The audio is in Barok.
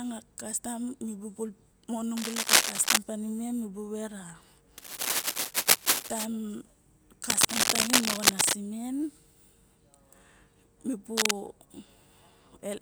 miang kastam nubu mononong bulor ka kastem tanimem vera taem kastam panimem moxana simen mibu